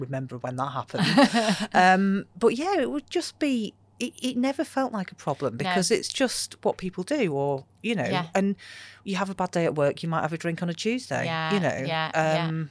remember when that happened. um, but yeah, it would just be it, it never felt like a problem because no. it's just what people do or you know yeah. and you have a bad day at work you might have a drink on a tuesday yeah, you know yeah, um,